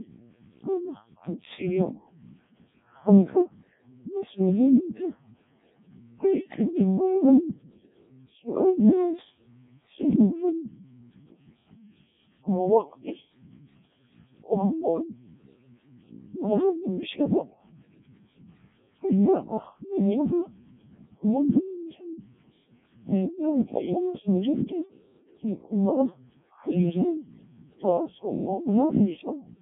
ama codsiyo, halka masuuliyiinta ay ka jawaabaan su’aalahaas si hufan oo waqti ku habboon. Baraha bulshada, ayaa ah meelaha ugu muhiimsan ee dadka iyo masuuliyiinta ay ku wada xiriiraan, taasoo u oggolaanaysa.